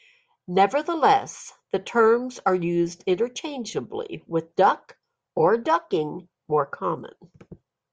Nevertheless, the terms are used interchangeably with duck or ducking more common.